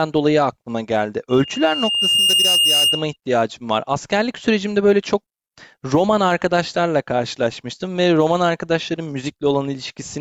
dolayı aklıma geldi. Ölçüler noktasında biraz yardıma ihtiyacım var. Askerlik sürecimde böyle çok roman arkadaşlarla karşılaşmıştım ve roman arkadaşların müzikle olan ilişkisini